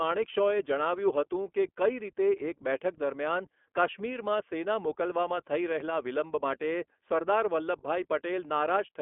માણેકશૉએ જણાવ્યું હતું કે કઈ રીતે એક બેઠક દરમિયાન કાશ્મીરમાં સેના મોકલવામાં થઈ રહેલા વિલંબ માટે સરદાર વલ્લભભાઈ પટેલ નારાજ